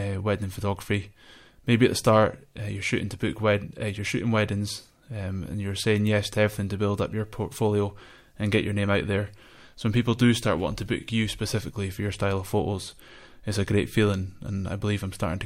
uh, wedding photography. Maybe at the start uh, you're shooting to book wed- uh, you're shooting weddings um, and you're saying yes to everything to build up your portfolio and get your name out there. Some people do start wanting to book you specifically for your style of photos, it's a great feeling, and I believe I'm starting to